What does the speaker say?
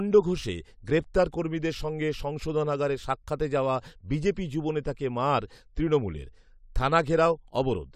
খন্ডঘোষে গ্রেফতার কর্মীদের সঙ্গে সংশোধনাগারে সাক্ষাতে যাওয়া বিজেপি যুবনেতাকে ‘মার’ তৃণমূলের, থানা ঘেরাও, অবরোধ